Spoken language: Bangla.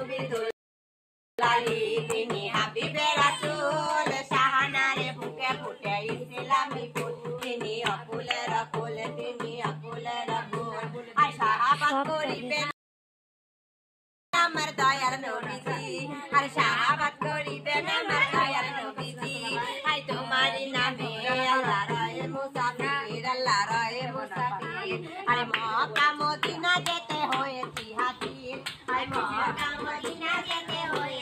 শাহাবাদ করিবেন আমার দয়াল নবীজি আর শাহাবাদ করিবেন আমার দয়াল নবীজি হাই তোমারি নামে আল্লাহ রয়ে মুসাফির আল্লাহ রয়ে মুসাফির আরে মক্কা মদিনা যেতে হয়েছি হাজির আরে মক্কা মদিনা যেতে